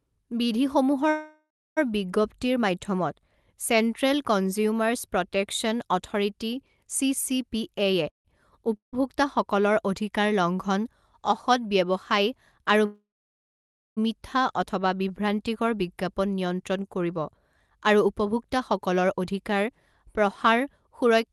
বিধিসমূহৰ বিজ্ঞপ্তিৰ মাধ্যমত central consumers protection authority CCPA য়ে উপভোক্তাসকলৰ অধিকাৰ লঙ্ঘন, অসৎ ব্যৱসায় আৰু মিথ্যা অথবা বিভ্ৰান্তিকৰ বিজ্ঞাপন নিয়ন্ত্ৰণ কৰিব আৰু উপভোক্তাসকলৰ অধিকাৰ, প্ৰসাৰ, সুৰক্ষা